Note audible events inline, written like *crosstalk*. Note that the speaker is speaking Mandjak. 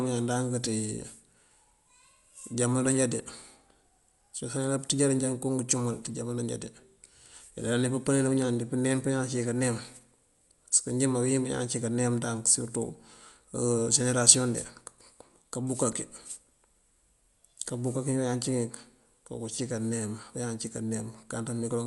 bañaan ndáak ţí *hesitation* jamano njá dí. Cosan ayëlan pëţíijarin njá ngëko ngëcumal ţí jomano njá dí. Nanyëlani pënani bañaan ţí pëneem pí bañaan cí kaneem pasëk njí manwín bañaan cí kaneem ndáak sirëtú senerasiyon dí. Kabúka kí, kabúka kí bañaan cíyink kako cí kaneem, bañaan cí kaneem búkáaţa mekaloŋ